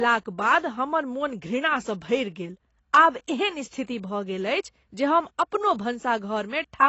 अयलाक बाद हमर मन घृणासँ भरि गेल। आब एहन स्थिति भऽ गेल अछि जे हम अपनो भनसाघरमे ठाढ़